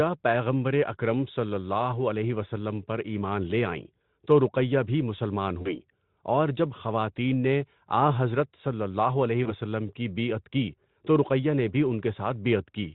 پیغمبر اکرم صلی اللہ علیہ وسلم پر ایمان لے آئیں تو رقیہ بھی مسلمان ہوئیں اور جب خواتین نے آنحضرت صلی اللہ علیہ وسلم کی بیعت کی تو رقیہ نے بھی ان کے ساتھ بیعت کی۔